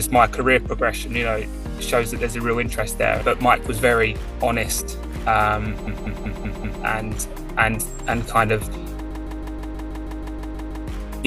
my career progression, you know, shows that there's a real interest there. But Mike was very honest um, and and and kind of